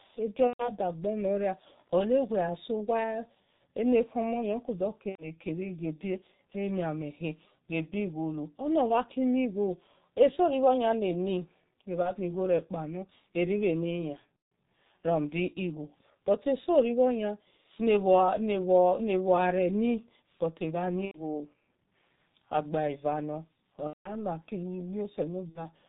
egioda dagbo noria ole ghe wegha suwa elekhoi mhon nia wedokere ghebie emiame khi bhi gho-lu enomhaki mhi gho ehoso ronia nani emami gho rekpalor eribheni ya ramude ema mi gho but eso ribho nia nebhor bhor ghare ni but ebha mi gho agba e va no ona ma ki limi bhio selo bha